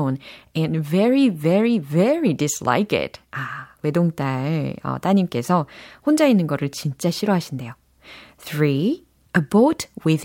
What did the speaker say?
and very, very, very dislike it. 아, 외동딸 어, 따님께서 혼자 있는 거를 진짜 싫어하신대요. Three, a boat with